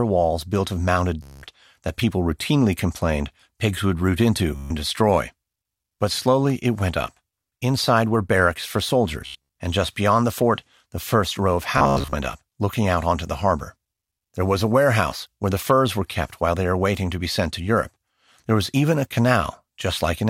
walls built of mounded dirt that people routinely complained pigs would root into and destroy. But slowly it went up. Inside were barracks for soldiers, and just beyond the fort, the first row of houses went up, looking out onto the harbor. There was a warehouse where the furs were kept while they were waiting to be sent to Europe. There was even a canal, just like in